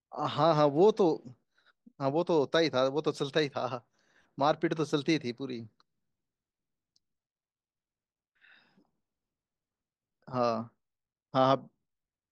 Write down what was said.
हाँ हाँ वो तो हाँ वो तो होता ही था वो तो चलता ही था मारपीट तो चलती ही थी पूरी हाँ हाँ हाँ